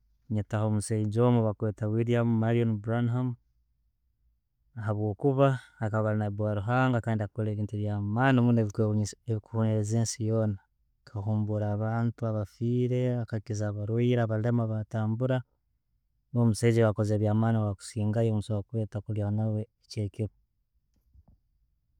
natahaho omusaijja omu bamweta william marie branham, habwokuba hakaba no gwaruhanga kandi nakora ebintu ebyamaani muno ebikwewunyisa ebikwewunyisa ensi yoona. Akahumbura abantu abafiire, akakiiza abarwaire, abaleema batambura, nuwe omusaija ayakozere ebyamani ebikusingayo gwekusobora kulya naawe ekyekiro.